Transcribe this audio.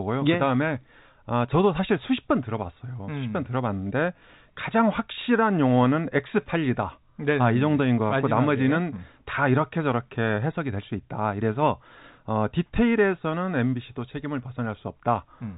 거고요. 예. 그다음에 아, 저도 사실 수십 번 들어봤어요. 음. 수십 번 들어봤는데 가장 확실한 용어는 X8이다. 네. 아, 이 정도인 것 같고 마지막에. 나머지는 음. 다 이렇게 저렇게 해석이 될 수 있다. 이래서 어, 디테일에서는 MBC도 책임을 벗어날 수 없다. 음.